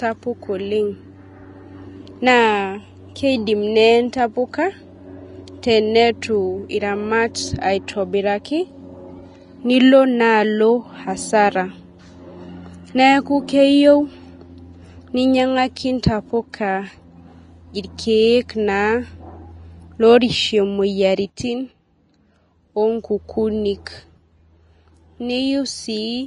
sapuk oleng na kidim neye ntapuka tenitu iramat aitobiraki nilo na alo asara neaku keyieu ninyangaki ntapuka irkiek naa orishie moyiaritin onkukunik neyieu